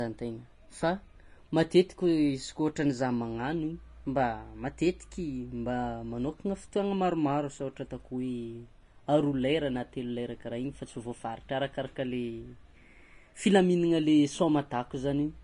fa matetiky izy koa ôhatrany zah magnagno mba matetiky mba magnokana fotoana maromaro asa ohatra ataoko hoe aroa lera na telo lera kara igny fa tsy voafaritra arakaraka le filaminana le saoma ataoko zany